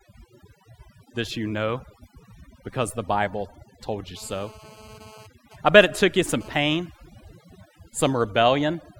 This you know because the Bible told you so. I bet it took you some pain, some rebellion,